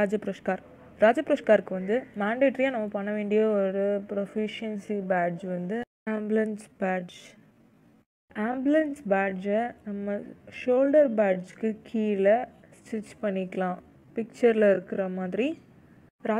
ராஜ புரஸ்கார் ராஜ வந்து மேண்டேட்ரியாக நம்ம பண்ண வேண்டிய ஒரு ப்ரொஃபிஷியன்சி பேட்ஜ் வந்து ஆம்புலன்ஸ் பேட்ஜ் ஆம்புலன்ஸ் பேட்ஜை நம்ம ஷோல்டர் பேட்ஜுக்கு கீழே ஸ்டிச் பண்ணிக்கலாம் பிக்சரில் இருக்கிற மாதிரி